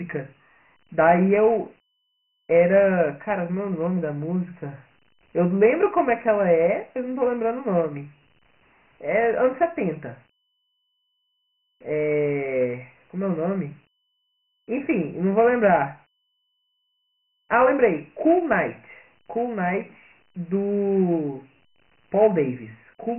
música. Daí eu era, cara, como é o nome da música? Eu lembro como é que ela é, mas não tô lembrando o nome. É anos setenta É, como é o nome? Enfim, não vou lembrar. Ah, lembrei. Cool Night. Cool Night do Paul Davis. Cool